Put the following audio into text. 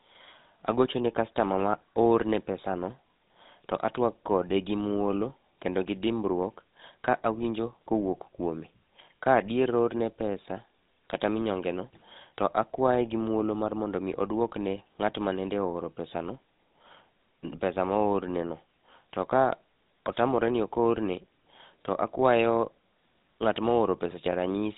Agocho ni customer ma oorne pesano, to atuak kode gi muolo to kod dimbruok ka awinjo kowuok kuome ka adier oorne pesa kata minyongene to akwaye gi muolo mar mondo mi oduok ne ng'at mane ooro pesano, pesa ma oorneno to ka otamore ni ok oorne to akwaye ng'at mooro pesacha ranyisi